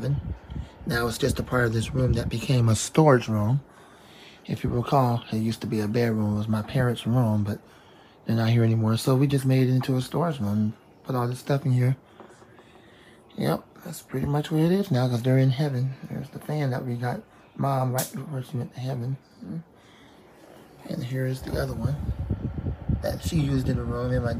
Now it's just a part of this room that became a storage room. If you recall, it used to be a bedroom. It was my parents' room, but they're not here anymore. So we just made it into a storage room. Put all this stuff in here. Yep, that's pretty much where it is now because they're in heaven. There's the fan that we got. Mom right before she went to heaven. And here is the other one that she used in the room and my